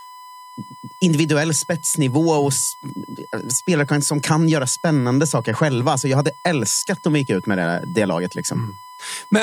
individuell spetsnivå och spelare som kan göra spännande saker själva. Så alltså, jag hade älskat om vi gick ut med det, det laget. Liksom. Mm.